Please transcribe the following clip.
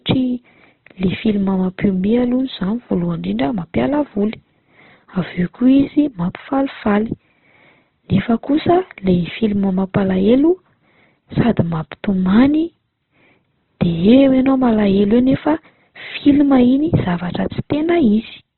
satria le filma mampiomehy aloha izany voalohany indrindra mampiala voly, avy eo koa izy mampifalifaly, nefa kosa ilay filma mampalahelo sady mampitomany de eo ianao malahelo eo nefa filma iny, zavatra tsy tena izy.